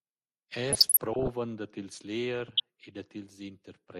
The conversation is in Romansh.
Els prouvan da tils leger e da tils interpretar